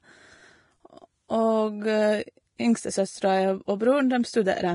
Og yngstesøstera jev og broren, dem studerer.